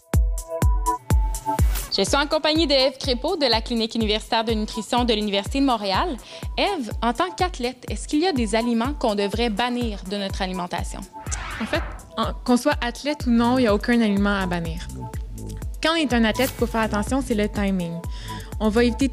Je suis en compagnie de Crépeau de la Clinique universitaire de nutrition de l'Université de Montréal. Eve, en tant qu'athlète, est-ce qu'il y a des aliments qu'on devrait bannir de notre alimentation? En fait, qu'on soit athlète ou non, il n'y a aucun aliment à bannir. Quand on est un athlète, il faut faire attention, c'est le timing. On va éviter